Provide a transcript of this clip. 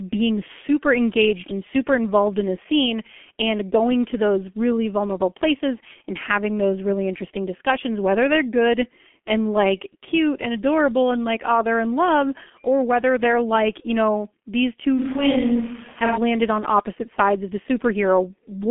being super engaged and super involved in a scene and going to those really vulnerable places and having those really interesting discussions, whether they're good and like cute and adorable and like, oh, they're in love, or whether they're like, you know, these two twins have landed on opposite sides of the superhero